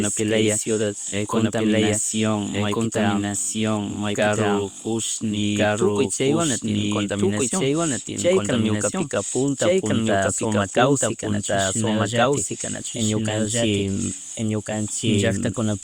kay ciudad kunapilaya contaminaciòn maypika carro kushni tukuy chaykuna tiyakunata tiyan contaminacion chay ñukapika punta punta sumak kawsay kana nachuchig shinallatik ñukanchik